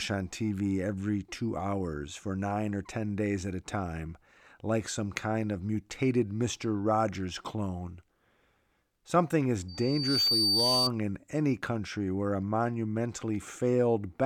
on TV every two hours for nine or ten days at a time, like some kind of mutated Mr. Rogers clone? Something is dangerously wrong in any country where a monumentally failed